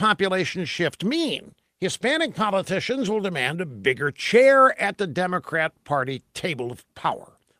population shift mean? Hispanic politicians will demand a bigger chair at the Democrat Party table of power,